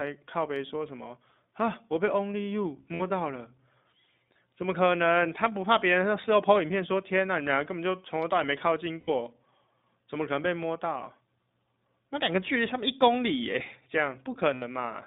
来靠背，说什么啊？我被 Only You 摸到了？怎么可能？他不怕别人事后抛影片说，天呐，你们两个根本就从头到尾没靠近过，怎么可能被摸到？那两个距离差一公里耶，这样不可能嘛？